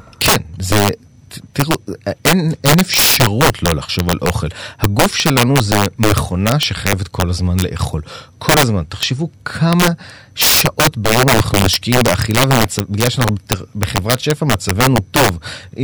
כן, זה, תראו, אין, אין אפשרות לא לחשוב על אוכל. הגוף שלנו זה מכונה שחייבת כל הזמן לאכול. כל הזמן. תחשבו כמה שעות ביום אנחנו משקיעים באכילה, ובגלל שאנחנו בחברת שפע מצבנו טוב.